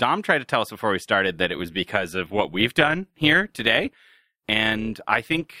Dom tried to tell us before we started that it was because of what we've done here today, and I think